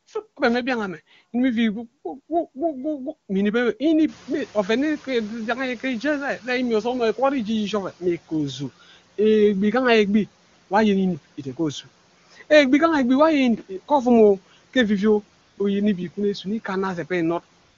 abhe mme mbian amme ghu inib ewe oven ja ghe kimme ijee ire immie ozom egwud ike ishi oven mme ke ozu egbi igaha egbi nwo ayen inib ire ghee ozu egbi igaha nwo anyen inib ghe ovun evivie inib ire isuno ka anno azebi inud